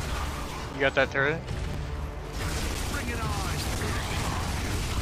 You got that turret?